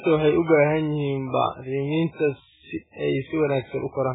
Dhirta waxay u baahan yihiin bacriminta si ay si wanaagsan u koraan.